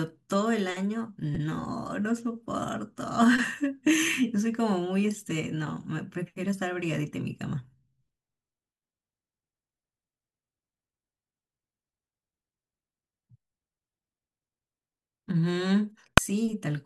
todo el año no, no soporto. Yo soy como muy, este, no, me prefiero estar abrigadita en mi cama. Ujú, Sí, tal